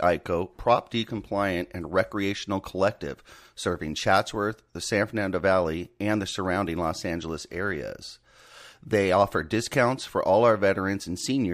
ICO, Prop D compliant, and recreational collective serving Chatsworth, the San Fernando Valley, and the surrounding Los Angeles areas. They offer discounts for all our veterans and seniors